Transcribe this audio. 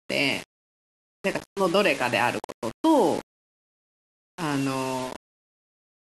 て、なんかそのどれかであることと、あの、